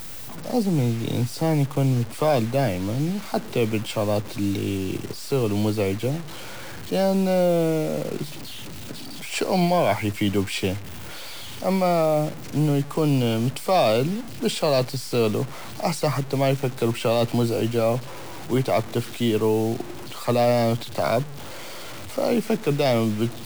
لازم الانسان يكون متفائل دائمن حتى بل الشغلات الي اصيغلو مزعجة لان الشئم ما غاح يفيدو بشي اما انو اكون متفائل بل الشغلات التصيغلو احست حتى ما يفكر بل الشغلات المزعجة ويتعب تفكيرو خلايانو تتعب فيفكر دائمن